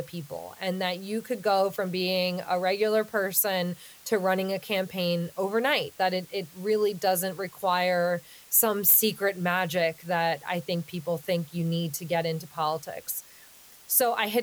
people and that you could go from being a regular person to running a campaign overnight, that it, it really doesn't require some secret magic that I think people think you need to get into politics. So I hit